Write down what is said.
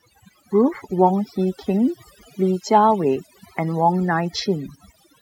Ruth Wong Hie King Li Jiawei and Wong Nai Chin